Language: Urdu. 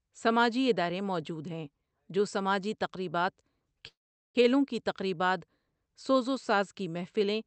سماجی ادارے موجود ہیں جو سماجی تقریبات، کھیلوں کی تقریبات، سوز و ساز کی محفلیں،